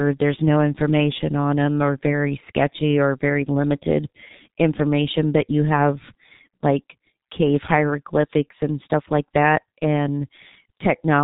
there's no information on them or very sketchy or very limited information, but you have like cave hieroglyphics and stuff like that and